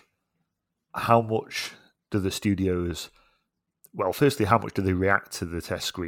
how much do the studios? Well, firstly, how much do they react to the test